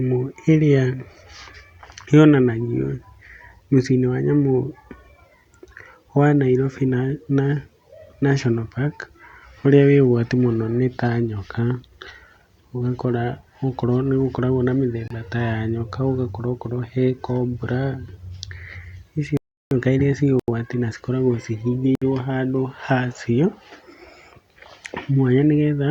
nyamũ ĩrĩa yonanagio mũciĩ-inĩ wa nyamũ wa Nairobi National Park, ũrĩa ũrĩ ũgwati mũno nĩ ta nyoka, ũgakora gũkũ nĩgũkoragwo mĩthamba tayanyoka. Ũgakora okorwo hekombra, icio nyoka iria irĩ ũgwati, na cikoragwo cihingĩirwo handũ hacio, mwanya nĩgetha,